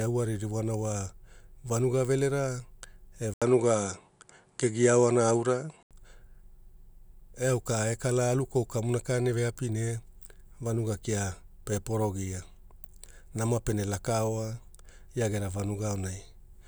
au aririwana wa vanuga velera e vanuga ge gia aoana aura eau ka e kala alukou kamuna ka ene veapi ne vanuga kia pe porogia nama pene laka oa ia gera vanuga aonai